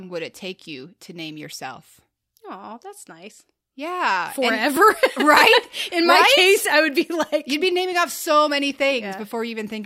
would it take you to name yourself? Oh, that's nice. Yeah. Forever. And, right? In my right? case, I would be like You'd be naming off so many things yeah. before you even think